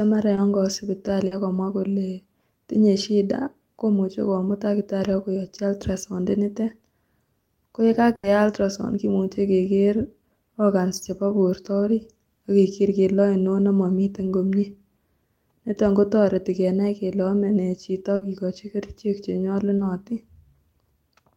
mara yon kawo sipitali agomwa kole tinye shida komuchi komut dakitari akoachi ultrasound eniten. Ko yekageai ultrasound kemuchi keger organs chebo borto orit agager kele ainon nemamiten komye. Niton kotoreti kenai kele ame nee chito akigochi kerichek chenyalunotin.